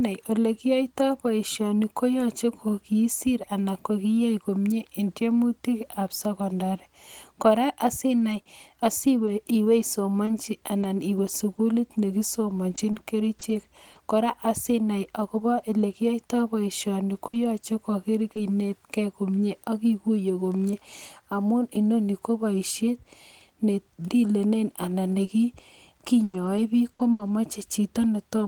olekiyoito boishoni koyaache sir anan koiyai komie en temutik ab secondary koraa asinai anan iwe isomanji anan iwee sugulit nekisomanjin kerchek koraa asinai Kole Koba yeliyaitoi baishoni koyache kokoinetgei komie agiguie komie amun inoni ko baishet nedilenen anan ko kinyoe bik komamache Chito netomo